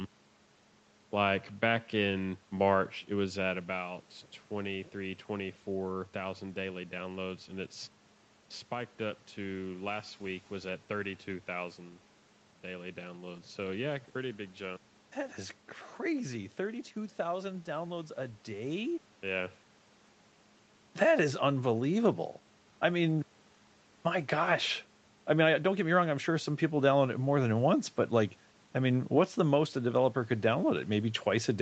like back in March, it was at about 23, 24,000 daily downloads, and it's spiked up to last week was at 32,000 daily downloads. So, yeah, pretty big jump. That is crazy. 32,000 downloads a day? Yeah. That is unbelievable. I mean, my gosh. I mean, I, don't get me wrong. I'm sure some people download it more than once, but like, I mean, what's the most a developer could download it? Maybe twice a